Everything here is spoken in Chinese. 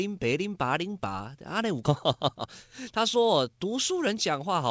零零八零八，啊那武高他说读书人讲话